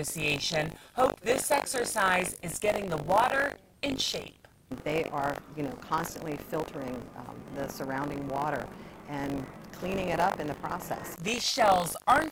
Association hope this exercise is getting the water in shape. They are, you know, constantly filtering um, the surrounding water and cleaning it up in the process. These shells aren't